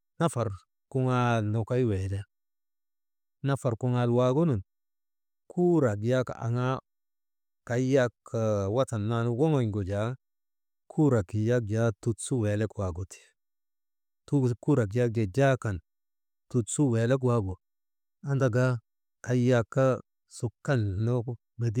Nafar kuŋaal nokoz weele, nafar kuŋaal waagunun kuurak yak kay watan naanu woŋon̰gu jaa, kuurak yak jaa tut su weelek waagu ti, kuurak yak jaa jaa kan tut su weelek waagu andaka, kay yak sukan nu mediinek